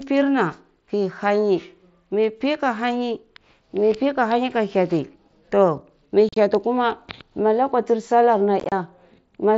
na ke nanyi meh pi ka hanyi yi bwi ka toh mei heti kuma ma lokachi sallar na eh ma